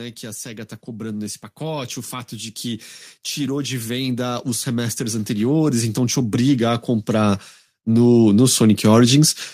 né, que a SEGA tá cobrando nesse pacote, o fato de que tirou de venda os semestres anteriores, então te obriga a comprar no, no Sonic Origins.